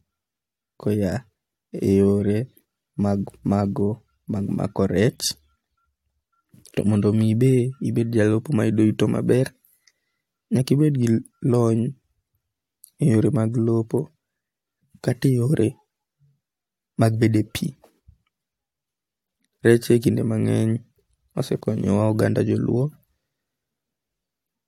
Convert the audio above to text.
koya eyore mag mag mako rech. To mondo mi be ibed jalupo mayudo yuto maber nyakibed gi lony e yore mag lupo kata e yore mag bede pi. Rech e kinde mang'eny osekonyowa oganda joluo.